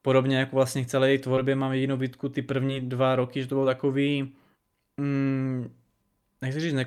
Podobně jako vlastně v celé její tvorbě mám jedinou bitku ty první dva roky, že to bylo takový, mm, nechci říct